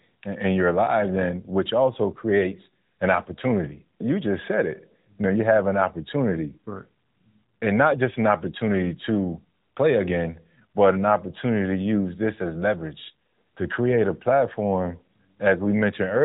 in, in your lives, and which also creates an opportunity. You just said it. You know, you have an opportunity, right. and not just an opportunity to play again, but an opportunity to use this as leverage to create a platform, as we mentioned